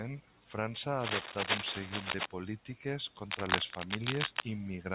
França ha adoptat un seguit de polítiques contra les famílies